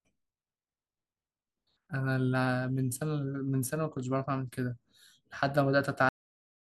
انا ال- من سنة من سنة ما كنتش بعرف اعمل كده لحد ما بدأت اتعلم